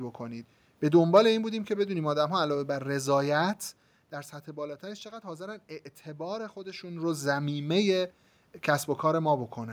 بکنید به دنبال این بودیم که بدونیم آدم ها علاوه بر رضایت در سطح بالاترش چقدر حاضرن اعتبار خودشون رو زمیمه کسب و کار ما بکنن